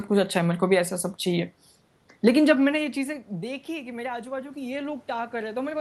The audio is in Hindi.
कुछ अच्छा है मेरे को भी ऐसा सब चाहिए लेकिन जब मैंने ये चीज़ें देखी कि मेरे आजू बाजू की ये लोग क्या कर रहे हैं तो मेरे को ऐसा लगा